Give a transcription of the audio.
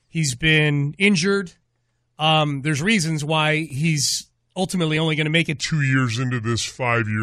He's been injured. Um, there's reasons why he's ultimately only going to make it two years into this five year